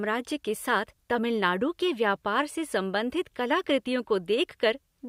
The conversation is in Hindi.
साम्राज्य के साथ तमिलनाडु के व्यापार से संबन्धित कलाकृतियों को देखकर